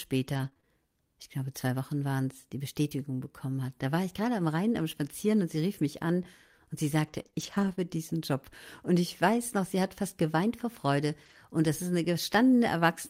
später, ich glaube zwei Wochen waren es, die Bestätigung bekommen hat. Da war ich gerade am Rhein am Spazieren und sie rief mich an und sie sagte, ich habe diesen Job. Und ich weiß noch, sie hat fast geweint vor Freude. Und das ist eine gestandene, erwachsene,